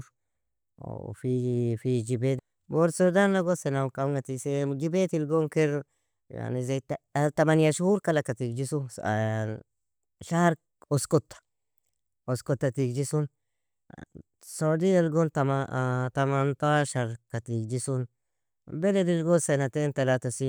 وفي جبيت, Borsodana gon sena uo kamga tigse, jibetil gon ker, زي تمنية_tamanya shuhur kalka tigjisu, shahar uskota, uskota tigjisun. Sodialgon, tama_tamntaskrka tigjisu. Biledilgon سنتين تلاتة سنين,